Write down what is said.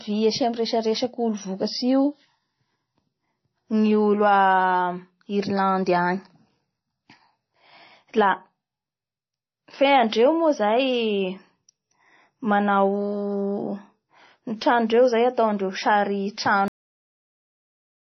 amindreo agny manao fiankanjo tsy maneho vata loatsy da afa miditsy